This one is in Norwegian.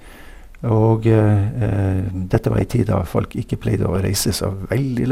Og dette var ei tid da folk ikke pleide å reise så veldig